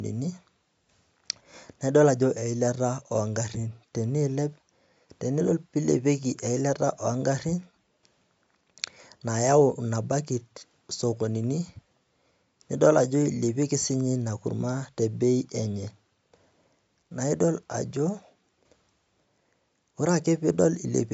sokonini naa eilata oogarin .tenelo neilep eilata oogarin. nayau Ina bakit isokoninu. nidol ajo ilepieki sii ninye Ina kurma te bei enye. naa idol ajo ore ake pee idol ilepieki